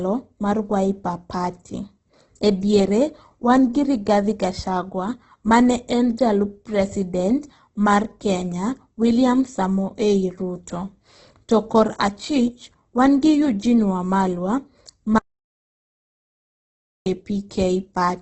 mar Wiper Party. E diere wan gi Rigathi Kachagwa, mane en jalup president mar Kenya, WIlliam Samoei Ruto. To kor achich, wan gi Eugine Wamalwa, ma DAP K party.